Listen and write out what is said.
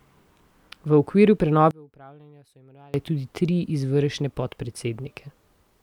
V okviru prenove upravljanja so imenovali tudi tri izvršne podpredsednike.